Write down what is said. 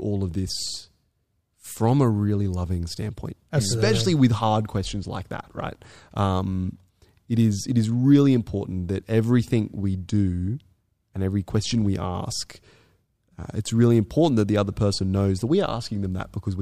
all of this from a really loving standpoint, Absolutely. especially with hard questions like that, right? Um, it is it is really important that everything we do and every question we ask uh, it's really important that the other person knows that we are asking them that because we